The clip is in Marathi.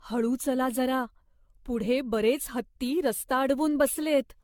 हळू चला जरा. पुढे बरेच हत्ती रस्ता अडवून बसलेत.